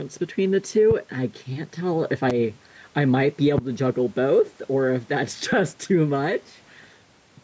between the two. I can't tell if I I might be able to juggle both or if that's just too much.